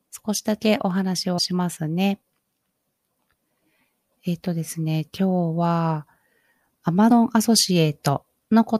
少しだけお話をしますね。えっ、ー、とですね、今日は Amazon アソシエイトのこ